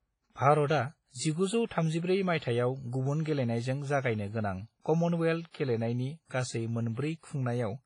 भारतआ 1934 मायथाइयाव गुबुन गेलेनायजों जागायनो गोनां कमनवेल्थ गेलेनायनि गासै मोनब्रै खुंनायाव